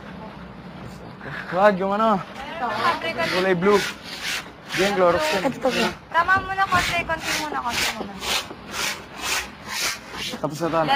Wag, yung ano. Kulay blue. Yung Clorox yan. Ito to. Tama muna konti, konti muna, konti muna. Tapos na tayo.